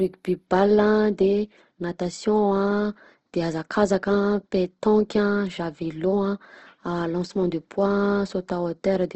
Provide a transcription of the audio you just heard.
rugby-ball, de natation a, hazakazaka, petanque a, javelo a, a lancement de poid a, saute a hauteur, de